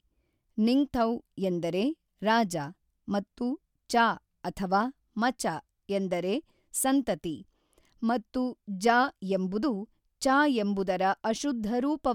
ನಿಂಗ್ಥೌ ಎಂದರೆ ರಾಜ ಮತ್ತು ಚ ಅಥವಾ ಮಚ ಎಂದರೆ ಸಂತತಿ ಮತ್ತು ಜ ಎಂಬುದು ಚ ಎಂಬುದರ ಅಶುದ್ಧ